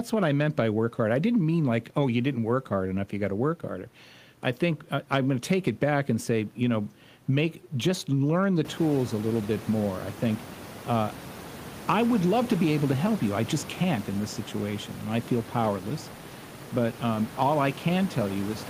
that's what I meant by work hard. I didn't mean like, oh, you didn't work hard enough, you got to work harder. I think I, uh, I'm going to take it back and say, you know, make just learn the tools a little bit more. I think uh, I would love to be able to help you. I just can't in this situation, and I feel powerless. But um, all I can tell you is to